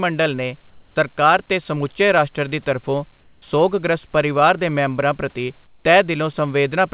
ਮੰਡਲ ਨੇ ਸਰਕਾਰ ਤੇ ਸਮੁੱਚੇ ਰਾਸ਼ਟਰ ਦੀ ਤਰਫ਼ੋਂ ਸੋਗਗ੍ਰਸਤ ਪਰਿਵਾਰ ਦੇ ਮੈਂਬਰਾਂ ਪ੍ਰਤੀ ਤਹਿ ਦਿਲੋਂ ਸੰਵੇਦਨਾ